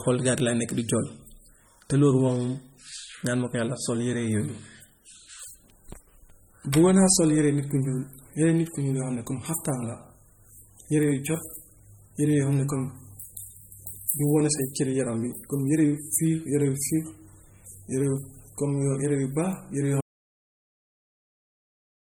xool gaa yi di la nekk di jëw te loolu moom ñaanuma ko yàlla sol yére yooyu. Bëggoon naa sol yére nit ku ñuul yére nit ku ñuul yoo xam ne comme xaftaan la, yére yu jot, yére yoo xam ne comme du wane say cëri yaram wi, comme yére yu free yére yu free yére yu comme yére yu baax yére yoo xam